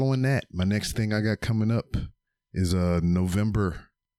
that, my next thing I got coming up is uh November